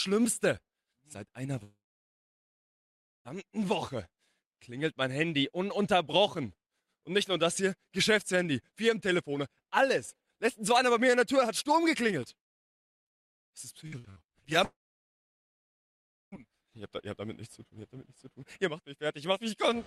Schlimmste. Seit einer verdammten Woche klingelt mein Handy ununterbrochen. Und nicht nur das hier, Geschäftshandy, Firmentelefone, alles. Letztens so einer bei mir in der Tür hat Sturm geklingelt. Das ist Psychotherapie. Wir haben tun. Ihr habt, ihr habt damit nichts zu tun, ihr habt damit nichts zu tun. Ihr macht mich fertig, ihr macht mich kon.